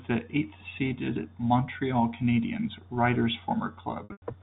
the eighth seeded Montreal Canadiens, Ryder's former club.